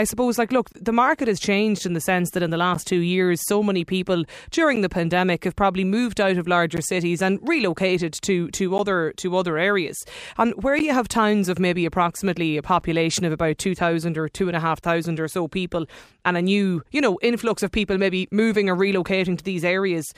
I suppose, like, look, the market has changed in the sense that in the last two years, so many people during the pandemic have probably moved out of larger cities and relocated to to other to other areas. And where you have towns of maybe approximately a population of about two thousand or two and a half thousand or so people, and a new you know influx of people maybe moving or relocating to these areas.